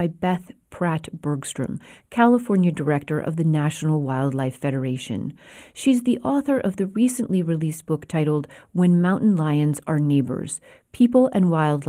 by Beth Pratt Bergstrom, California director of the National Wildlife Federation. She's the author of the recently released book titled When Mountain Lions Are Neighbors People and Wildlife